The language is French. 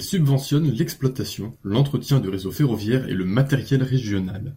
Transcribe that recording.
subventionnent l’exploitation, l’entretien du réseau ferroviaire et le matériel régional.